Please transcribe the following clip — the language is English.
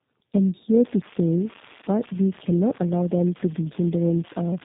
and here to stay but we cannot allow them to be hindrance or